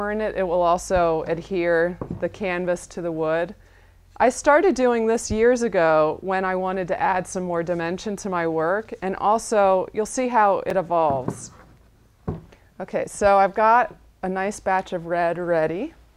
in it, it will also adhere the canvas to the wood. I started doing this years ago when I wanted to add some more dimension to my work, and also you'll see how it evolves. Okay, so I've got a nice batch of red ready,